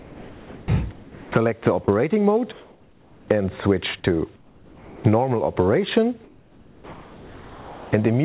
select the operating mode and switch to normal operation and